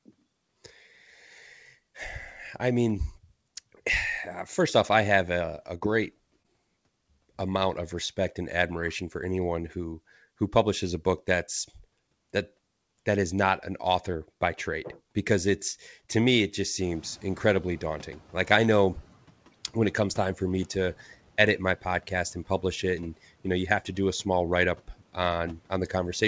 I mean, first off, I have a, a great amount of respect and admiration for anyone who who publishes a book that's that that is not an author by trade because it's to me it just seems incredibly daunting. Like I know when it comes time for me to edit my podcast and publish it and you know you have to do a small write up on on the conversation